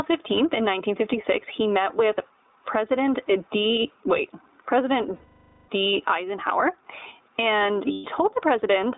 15th in 1956, he met with President D. Wait, President D. Eisenhower, mm-hmm. and mm-hmm. told the president